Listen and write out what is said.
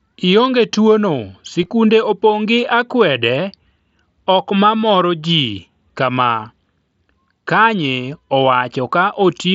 ionge tuo'no sikunde opong' gi akwede, ok ma moro ji ka ma, Kanye owacho ka oting'o